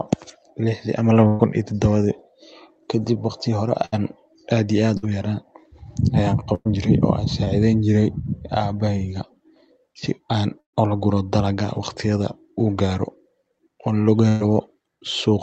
lixdi ama labada kun iyo todobadi .Kadib ayan aad iyo aad u yara ayan qaban jire oo an sacideyn jire cabaheyga ,si ola guro dalaga waqtiyada u garo oo laqeyn rawo suqa.